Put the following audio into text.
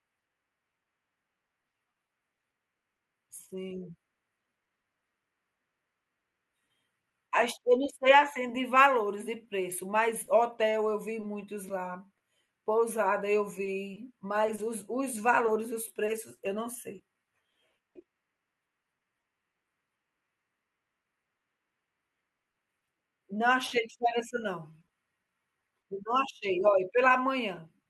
Sim. As eu não sei, assim, de valores e preço, mas hotel eu vi muitos lá, pousada eu vi, mas os os valores, os preços, eu não sei. Não achei diferença não, eu não achei. Olha, pela manhã,